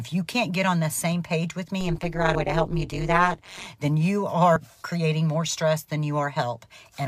if you can't get on the same page with me and figure out way to help me do that, then you are creating more stress than you are help. And